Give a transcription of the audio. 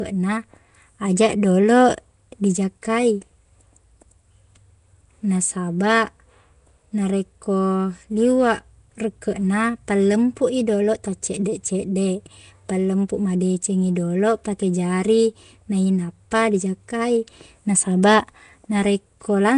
rekkeqna ajaq doloq dijakka i nasaba narekko liweq rekkeqna pallempu i doloq tacceddeq-ceddeq pallempu madecengngi doloq pake jari nainappa dijakka i nasaba narekko